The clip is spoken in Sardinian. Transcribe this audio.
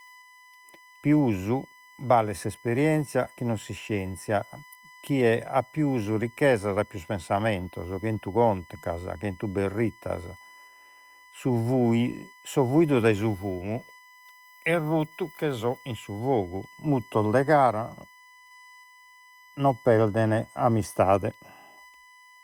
pius balet s’esperienzia chi non sa iscienzia. Chie at pius ricchesas at pius pensamentos, chentu chentu berrittas, su so fuidu dai su fumu, e ruttu che so in su fogu, mutos de non perden amistade,